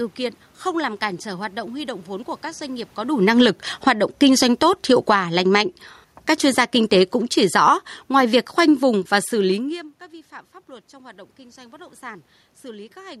kiện không làm cản trở hoạt động huy động vốn của các doanh nghiệp có đủ năng lực, hoạt động kinh doanh tốt, hiệu quả, lành mạnh. Các chuyên gia kinh tế cũng chỉ rõ, ngoài việc khoanh vùng và xử lý nghiêm các vi phạm pháp luật trong hoạt động kinh doanh bất động sản, xử lý các hành